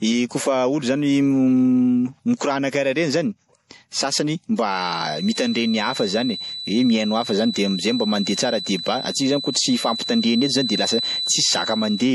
kaofa olo zany mikorana karaha reny zany sasany mba mitandreny hafa zany e he mihaino hafa zany de am'zay mba mandeha tsara débat. Antsika zany kô tsy ifampitandreny eo zany de lasa tsisy zaka mandeha